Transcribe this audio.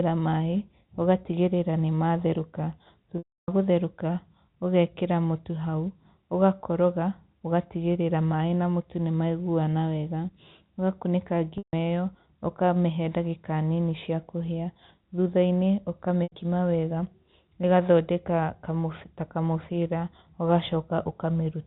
maĩ, ũgatigĩrĩra nĩ matherũka, thutha gũtherũka, ũgekĩra mũtu hau, ũgakoroga, ũgatigĩrĩra maĩ na mũtu nĩmaiguana wega, ũgakunĩka ngima ĩo, ũkamĩhe ndagika nini cia kũhĩa, thuthainĩ, ũkamĩkima wega, ĩgathondeka ta kamũbira, ũgacoka ũkamĩruta.